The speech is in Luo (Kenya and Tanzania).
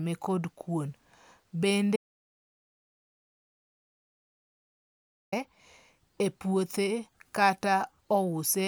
kod kuon. Bende e puothe kata ouse